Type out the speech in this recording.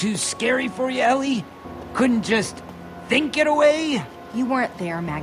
too scary for you, Ellie? Couldn't just think it away? You weren't there, Magnus.